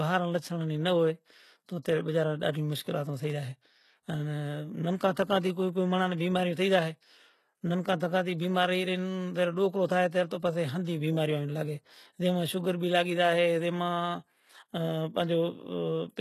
کرودھ نہیں تھائے، زم راجا ہریچند ہتا تو راجا ہریچند راجدھانی نا مالک ہتا راجواڑے نا مالک ہتا پر گرو وچن تھیں پورنڑ ہتا تو ظاہر اے وشوامنتر پوتانیں گرو ناں کیدہو کہ تاں رو شیوک ریو ای بھگتی تو برابر کرتو پر ای کوئی کام ناں کرسے تو گرو ڈیو کیدہو کہ